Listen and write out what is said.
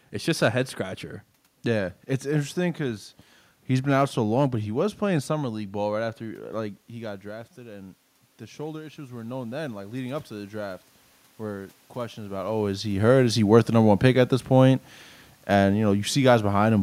it's just a head scratcher. Yeah, it's interesting because he's been out so long, but he was playing summer league ball right after like he got drafted, and the shoulder issues were known then, like leading up to the draft, were questions about oh is he hurt? Is he worth the number one pick at this point? And you know you see guys behind him